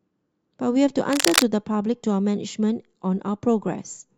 but we've to answer to the public to our management on our progress